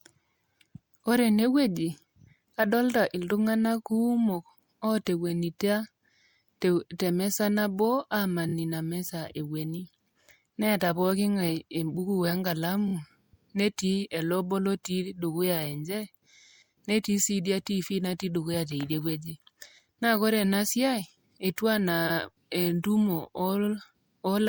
Ore enewueji, adolta iltung'anak kuumok otowuenitia temisa nabo, aman ina misa ekueni. Neeta pooking'ae ebuku wenkalamu, netii ele obo lotii dukuya enche, netii si idia tifi natii dukuya teidiewueji. Na ore enasiai, etiu enaa entumo